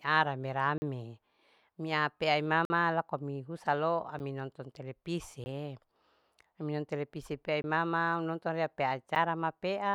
amia rame. rame amia pea imama laku ami husalo nonton telipisie ami nonton telepisi pea imma au nonton pea acara ma pea